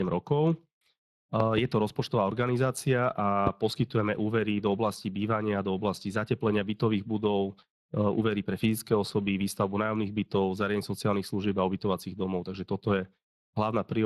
rokov. E, je to rozpočtová organizácia a poskytujeme úvery do oblasti bývania, do oblasti zateplenia bytových budov, e, úvery pre fyzické osoby, výstavbu nájomných bytov, zariadení sociálnych služieb a ubytovacích domov. Takže toto je hlavná